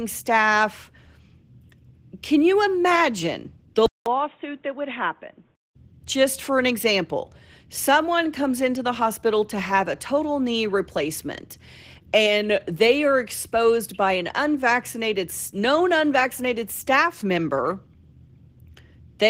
staff. Can you imagine the lawsuit that would happen? Just for an example, someone comes into the hospital to have a total knee replacement and they are exposed by an unvaccinated, known unvaccinated staff member.